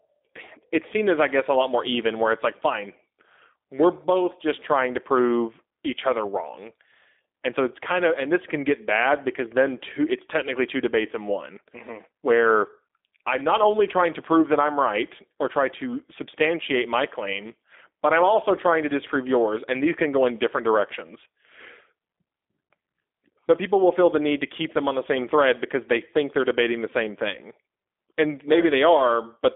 it's seen as I guess a lot more even where it's like fine. We're both just trying to prove each other wrong. And so it's kind of and this can get bad because then two it's technically two debates in one mm-hmm. where I'm not only trying to prove that I'm right or try to substantiate my claim, but I'm also trying to disprove yours and these can go in different directions. But people will feel the need to keep them on the same thread because they think they're debating the same thing and maybe right. they are but